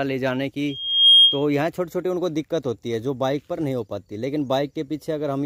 ले जाने की तो यहाँ छोटे छोटे उनको दिक्कत होती है जो बाइक पर नहीं हो पाती लेकिन बाइक के पीछे अगर हम